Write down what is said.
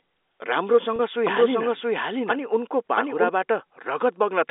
सुई राम्रोसँग सुई हालिनन् अनि उनको पाखुराबाट रगत बग्न